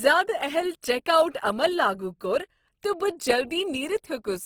زیادٕ اہل check out عمل لاگو کوٚر تہٕ بہٕ جلدٕیہ نیرتھ ہیوٚكس۔